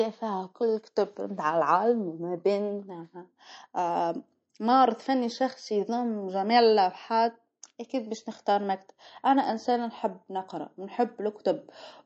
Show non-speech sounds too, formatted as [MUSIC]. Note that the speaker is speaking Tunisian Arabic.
فاها كل الكتب متاع العالم وما بين [HESITATION] معرض فني شخصي يضم جميع اللوحات، أكيد باش نختار مكتبه، أنا إنسانه نحب نقرا ونحب الكتب،